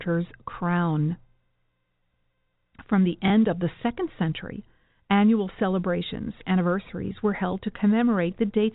martyr's crown. From the end of the second century, annual celebrations, anniversaries were held to commemorate the dates